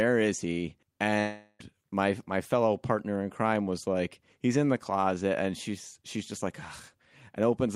is he?" And my my fellow partner in crime was like, he's in the closet, and she's she's just like, Ugh, and opens